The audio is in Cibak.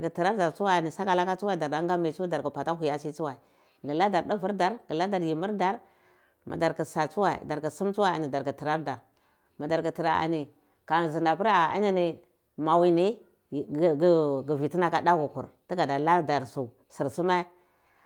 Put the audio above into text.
ti tarar dar tsuwai ani tsakalaka tsuwai giladar duver dar guladar yimir dar madar tsu sa tsuwai dar ku sum tsuwai ani darku tarar dar da nga mi darka bala wuyati si tsuwai giladar duver dar guladar yimir dar madar tsu sa tsuwai dar ku sum tsuwai ani darku tarar dar madarkutara ani ka nda pirini ani muawini gi vu tuni aka dakur tugada ladar sur suma